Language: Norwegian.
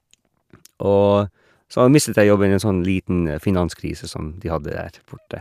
Og så mistet jeg jobben i en sånn liten finanskrise som de hadde der borte.